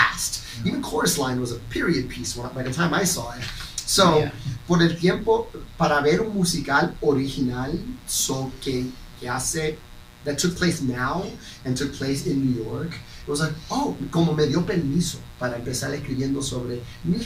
past. Mm-hmm. Even Chorus Line was a period piece when, by the time I saw it. So, por el tiempo, para ver un musical original so que, que hace, that took place now and took place in New York, it was like, oh, como me dio permiso para empezar escribiendo sobre mi